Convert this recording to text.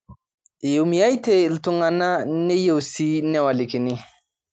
Eumiate ilntung'ana neyieu sii newalikini